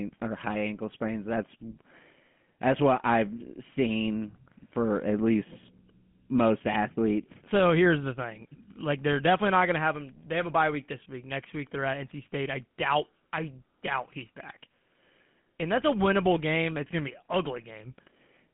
or high ankle sprains, that's that's what I've seen for at least most athletes. So here's the thing: like they're definitely not going to have him. They have a bye week this week. Next week they're at NC State. I doubt. I doubt he's back. And that's a winnable game. It's going to be an ugly game.